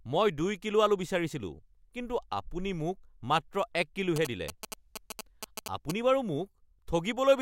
মই ২ কিলো আলু বিচাৰিছিলো কিন্তু আপুনি মোক মাত্ৰ এক কিলোহে দিলে! আপুনি বাৰু মোক ঠগিবলৈ